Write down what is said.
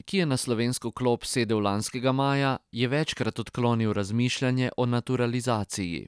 ki je na slovensko klop sedel lanskega maja, je večkrat odklonil razmišljanje o naturalizaciji.